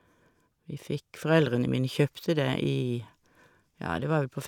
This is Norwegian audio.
vi fikk Foreldrene mine kjøpte det i, ja, det var vel på